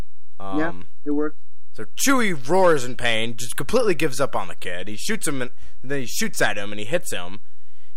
Um, yeah, it worked. So Chewie roars in pain, just completely gives up on the kid. He shoots him, and, and then he shoots at him, and he hits him